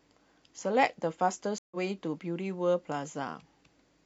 select the fastest way to Beauty World Plaza